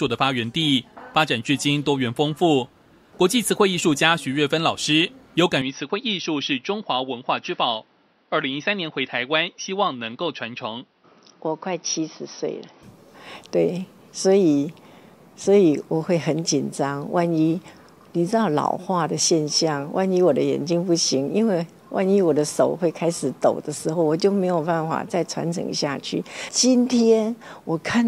的发源地，发展至今多元丰富。国际词汇艺术家徐瑞芬老师有感于词汇艺术是中华文化之宝，二零一三年回台湾，希望能够传承。我快七十岁了，对，所以，所以我会很紧张，万一。你知道老化的现象，万一我的眼睛不行，因为万一我的手会开始抖的时候，我就没有办法再传承下去。今天我看